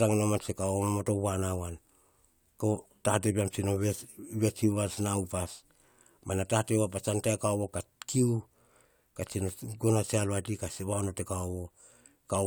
tank tse kaovo ma ma topo na voan. Tate pean tsino va vets na upas. Mana tate pa ta e kauvo, ka kiu, ka gono tsi ar vati ka va onoto e kaovo,